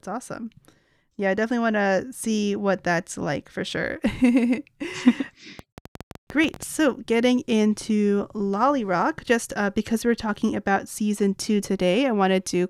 that's awesome. Yeah, I definitely want to see what that's like for sure. Great. So, getting into LoliRock, just uh, because we're talking about season two today, I wanted to